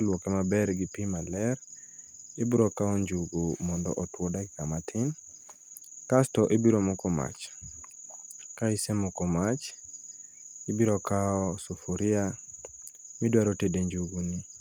kisaluoke maber gi pii maler, ibrokawo njuigu mondo otwo dakika matin, kasto ibiro moko mach, ka isemoko mach, ibirokawo sufuria ma idwarotede njuguni,